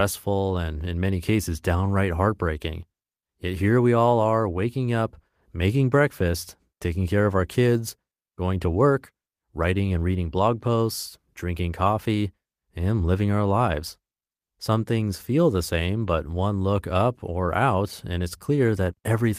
stressful, and in many cases, downright heartbreaking. Yet here we all are waking up, making breakfast, taking care of our kids, going to work, writing and reading blog posts, drinking coffee, and living our lives. Some things feel the same, but one look up or out, and it's clear that everything